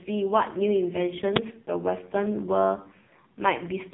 see what new inventions the western world might bestow